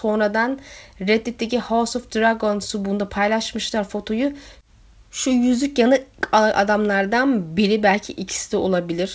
sonradan Reddit'teki House of Dragons'u bunda paylaşmışlar fotoyu. Şu yüzük yanık adamlardan biri belki ikisi de olabilir.